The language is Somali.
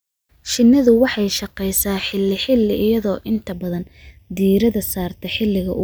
Shinnidu waxay shaqeysaa xilli xilli, iyadoo inta badan diiradda saarta xilliga